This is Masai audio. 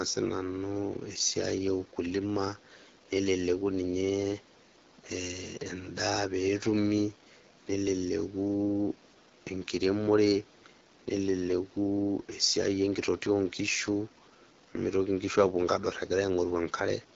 ajo sinanu esiai e ukulima, neleleku ninye endaa peetumi, neleleku enkiremore , neleleku esiai enkitotio oonkishu , mitoki nkishu apuo nkador apuo aingoru enkare